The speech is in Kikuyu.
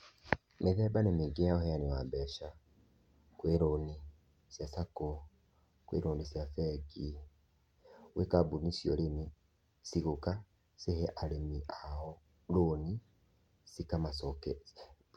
Mĩthemba nĩ mĩngĩ ya ũheani wa mbeca kwĩ [loan] cia sacco kwĩ rũni cia mbengi, gwĩ kambuni cia ũrĩmi cigũka cihe arĩmĩ aorũni cikamacoke,